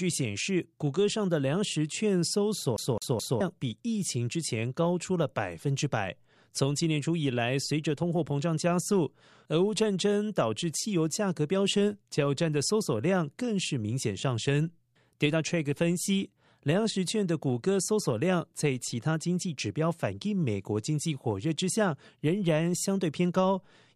据显示，谷歌上的粮食券搜索量比疫情之前高出了百分之百。从今年初以来，随着通货膨胀加速，俄乌战争导致汽油价格飙升，加油站的搜索量更是明显上升。Data Trac 分析。粮食券的谷歌搜索量，在其他经济指标反映美国经济火热之下，仍然相对偏高。